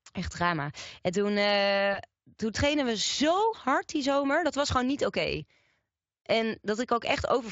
Echt drama. En toen, eh, toen trainen we zo hard die zomer. Dat was gewoon niet oké. En dat ik ook echt